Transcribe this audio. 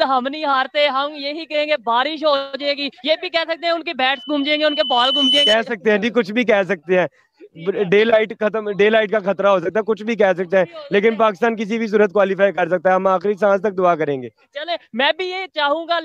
हम नहीं हारते हम यही कहेंगे बारिश हो जाएगी ये भी कह सकते हैं उनके बैट्स घूम जाएंगे उनके बॉल घूम जाएंगे कह सकते हैं जी कुछ भी कह सकते हैं डे लाइट खत्म डे लाइट का खतरा हो सकता है कुछ भी कह सकता है लेकिन पाकिस्तान किसी भी सूरत क्वालिफाई कर सकता है हम आखिरी सांस तक दुआ करेंगे चले मैं भी ये चाहूंगा